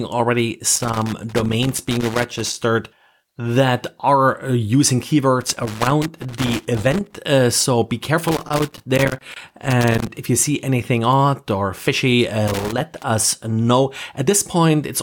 already some domains being registered that are uh, using keywords around the event. Uh, so be careful out there. And if you see anything odd or fishy, uh, let us know. At this point, it's